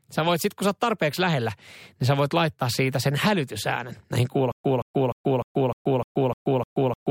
Sä voit sit, kun sä oot tarpeeksi lähellä, niin sä voit laittaa siitä sen hälytysäänen näihin kuulokkeisiin.